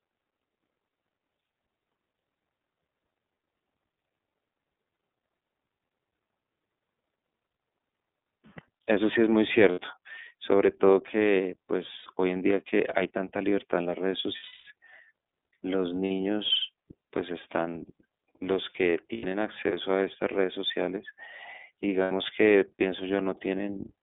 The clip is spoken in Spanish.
Eso sí es muy cierto, sobre todo que pues hoy en día que hay tanta libertad en las redes sociales, los niños pues están, los que tienen acceso a estas redes sociales, digamos que pienso yo no tienen